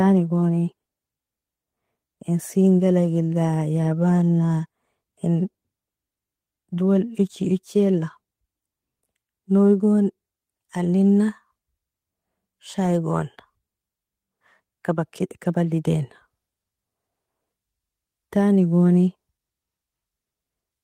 tanigoni inseen galagila, yabana, in دول eji ejiela noi gon alina shai gon kabaldina, tanigoni